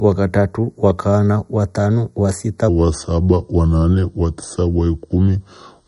wakatratu. wakaana. watanu. wasita. wasaba. wanane. watisa. waikumi.